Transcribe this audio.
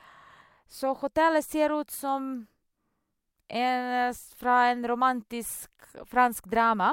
Så hotellet ser ut som en es fra en romantisk, fransk drama.